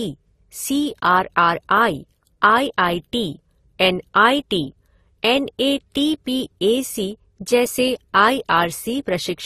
C R R I, I I T, N I T, N A T P A C जैसे I R C प्रशिक्षण